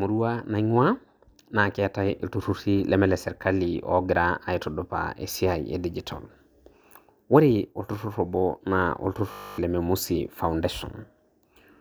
murua naing'ua naa keetai iltururi leme le serikali og'ira aitudupaa esiai e digitol. Ore olturur obo naa olturur le Memusi Foundation,